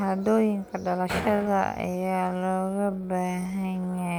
Shahaadooyinka dhalashada ayaa looga baahan